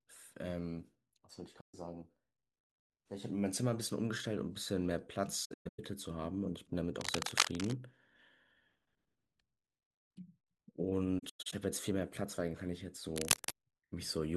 f- ähm, was wollte ich gerade sagen? Ja, ich habe mein Zimmer ein bisschen umgestellt, um ein bisschen mehr Platz in der Mitte zu haben und ich bin damit auch sehr zufrieden. Und ich habe jetzt viel mehr Platz, weil dann kann ich jetzt so mich so